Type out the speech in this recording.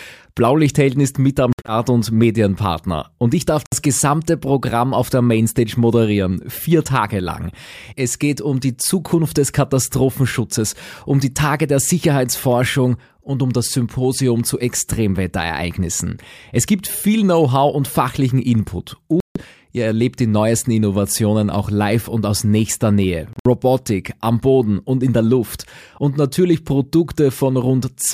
Blaulichthelden ist mit am Start und Medienpartner. Und ich darf das gesamte Programm auf der Mainstage moderieren, vier Tage lang. Es geht um die Zukunft des Katastrophenschutzes, um die Tage der Sicherheitsforschung und um das Symposium zu Extremwetterereignissen. Es gibt viel Know-how und fachlichen Input und ihr erlebt die neuesten Innovationen auch live und aus nächster Nähe. Robotik am Boden und in der Luft und natürlich Produkte von rund